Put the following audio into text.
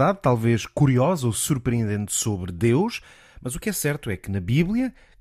talvez curiosa ou surpreendente sobre Deus, mas o que é certo é que na Bíblia,